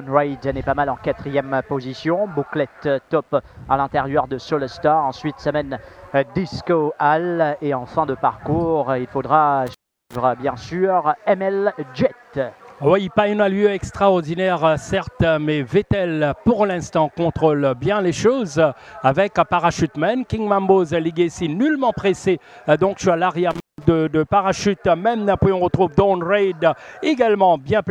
Raid n'est pas mal en quatrième position. Bouclette top à l'intérieur de Solestar. Ensuite, ça mène Disco Hall. Et en fin de parcours, il faudra suivre, bien sûr, ML Jet. Ah oui, pas une allure extraordinaire, euh, certes, mais Vettel, pour l'instant, contrôle bien les choses avec Parachute Man. King Mambo's Legacy, nullement pressé, euh, donc tu l'arrière-main de, Parachute Même Puis retrouve Don Raid, également bien